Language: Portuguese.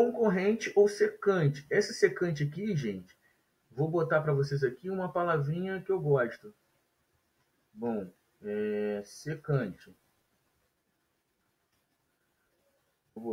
concorrente ou secante. Essa secante aqui, gente, vou botar para vocês aqui uma palavrinha que eu gosto. Bom, é secante. Vou